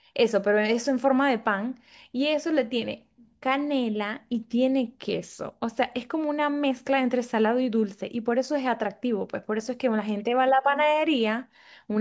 Eso, pero eso en forma de pan. Y eso le tiene canela y tiene queso. O sea, es como una mezcla entre salado y dulce. Y por eso es atractivo, pues por eso es que la gente va a la panadería una